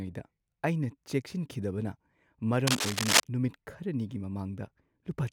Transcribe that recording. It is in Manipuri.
ꯑꯩꯅ ꯆꯦꯛꯁꯤꯟꯈꯤꯗꯕꯅ ꯃꯔꯝ ꯑꯣꯏꯗꯨꯅ ꯅꯨꯃꯤꯠ ꯈꯔꯅꯤꯒꯤ ꯃꯃꯥꯡꯗ ꯂꯨꯄꯥ